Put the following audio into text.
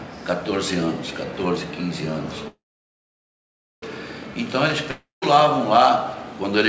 14 anos, 14, 15 anos. Então eles perambulavam lá. Quando